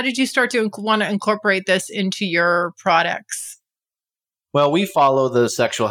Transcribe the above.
did you start to inc- want to incorporate this into your products? Well, we follow the sexual